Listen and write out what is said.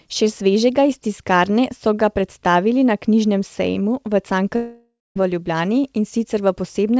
Še svežega iz tiskarne so ga predstavili na knjižnem sejmu v Cankarjevem v Ljubljani, in sicer v posebnem